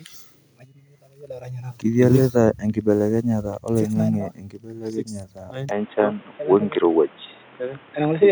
kithialita enkibelekenyata oloingange enkibelekenyata enchan wenkirowuaj.